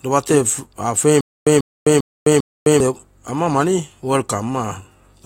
lopa tee famly tee ama mani welcome.